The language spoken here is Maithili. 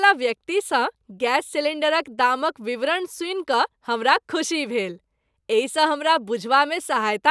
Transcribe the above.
व्यक्तिसँ गैस सिलिन्डरक दामक विवरण सुनिकऽ हमरा खुसी भेल। एहिसँ हमरा बुझबामे सहायता